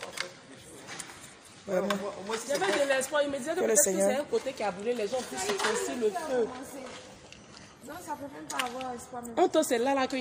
Vraiment. J'avais de l'espoir. Il me disait que, peut-être que c'est un côté qui a brûlé. Les gens se aussi le feu. Non, ça peut même pas avoir espoir. Même. Oh, c'est là, là qu'il